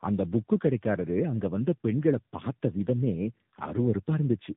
அந்த புக்குகடைக்காரரு அங்க வந்த பெண்கள பாத்த விதமே அருவருப்பா இருந்துச்சு.